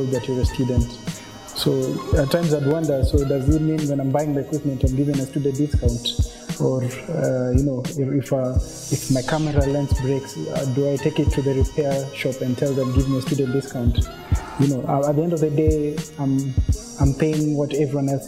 that you're a student. So at times I'd wonder, so does it mean when I'm buying the equipment, I'm giving a student discount? or uh, you know if if, uh, if, my camera lens breaks uh, do i take it to the repair shop and tell them give me a student discount you know uh, at the end of the day i'm I'm paying what everyone else